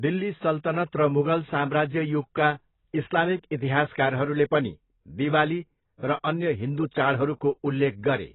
दिल्ली सल्तनत र मुगल साम्राज्य युगका इस्लामिक इतिहासकारहरूले पनि दिवाली र अन्य हिन्दु चाडहरूको उल्लेख गरे।